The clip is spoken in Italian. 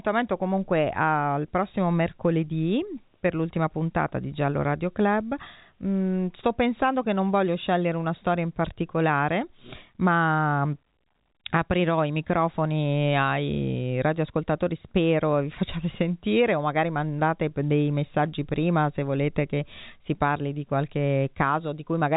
l'appuntamento comunque al prossimo mercoledì per l'ultima puntata di Giallo Radio Club. Mm, sto pensando che non voglio scegliere una storia in particolare, ma aprirò i microfoni ai radioascoltatori, spero vi facciate sentire o magari mandate dei messaggi prima se volete che si parli di qualche caso di cui magari